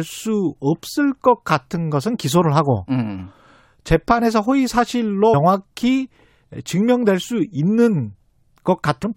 수 없을 것 같은 것은 기소를 하고 음. 재판에서 허위 사실로 명확히 증명될 수 있는 것 같은 거는